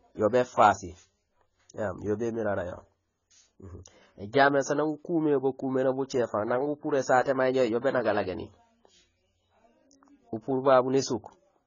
yo béfasi. Ēém yo bémiir arayo. Ējaméén sa nang ukumin yo bakuméné bucé, nang upuur ésaté ma éñowi yo bénak galagéni, upuur babu nésuuk,